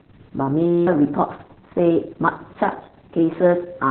but media reports say such cases are